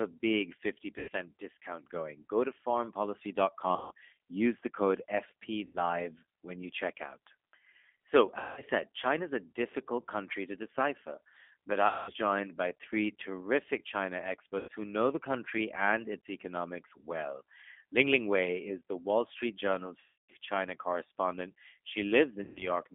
a big 50% discount going. Go to foreignpolicy.com, use the code FPLIVE when you check out. So, said, China's a difficult country to decipher. But I joined by three terrific China experts who know the country and its economics well. Lingling Wei is the Wall Street Journal's China correspondent. She lives in York